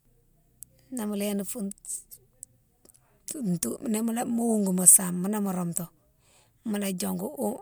Ni mo léni fou ni mo wougou mo sama ni mo roumtou, mola diogou